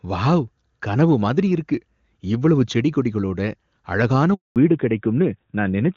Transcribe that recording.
Wow! கனவு மாதிரி இருக்கு! இவ்வளவு செடி கொடிகளோட அழகான வீடு கிடைக்கும்னு நான் நினைச்சு